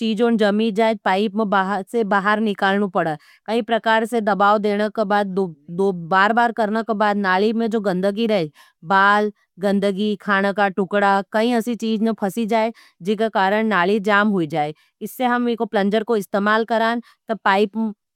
चीज़ों जमी जाएँ, पाइप में से बाहर निकालने पड़त। कई प्रकार से दबाव देने के बाद, बार बार करने के बाद, नाली में जो गंदगी रहे, बाल, गंदगी, खाना का टुकड़ा, कहीं असी चीज़ ने फसी जाए, जीके कारण नाली जाम हुई जाए।